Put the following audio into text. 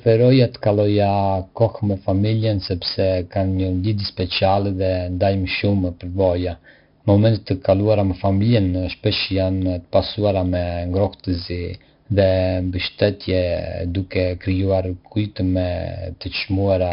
preferoja të kaloja kohë me familjen sepse kanë një lidhje speciale dhe ndajmë shumë përvoja. Momente të kaluara me familjen shpesh janë të pasura me ngrohtësi dhe mbështetje, duke krijuar kujtime të çmuara